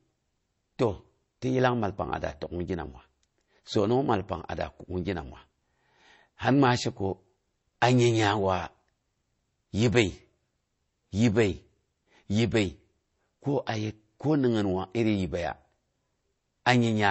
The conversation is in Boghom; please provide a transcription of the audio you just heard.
To ti yiblangmal pang a de kuk'ung gi namawa? Sonongmal pang a da kuk'ung gi namawa? Hal ma sheko a nyingnya gwa yibəi, yibəi, yibəi ko ni gin wan iri yibəiya a nyingnya